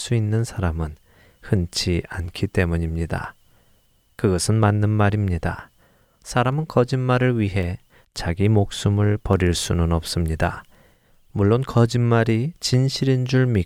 수 있는 사람은 흔치 않기 때문입니다. 그것은 맞는 말입니다. 사람은 거짓말을 위해 자기 목숨을 버릴 수는 없습니다. 물론 거짓말이 진실인 줄